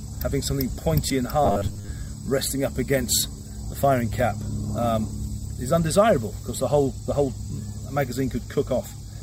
having something pointy and hard resting up against the firing cap um, is undesirable because the whole the whole magazine could cook off.